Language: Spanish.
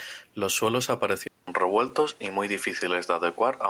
Los suelos aparecieron revueltos y muy difíciles de adecuar a una